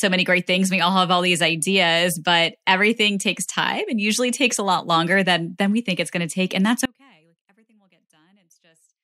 so many great things. We all have all these ideas, but everything takes time and usually takes a lot longer than than we think it's going to take and that's